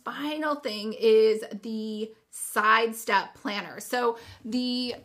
final thing is the sidestep planner. So the